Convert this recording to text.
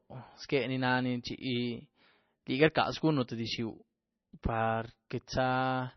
zqueni naní chi ligá rcazu gunu tïé dizh'xiu par queity záh,